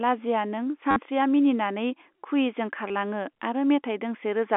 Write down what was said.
लाजिया नों सानश्रिया मिनिनानै खुयिजों खारलाङो आरो मेथाय दोंसे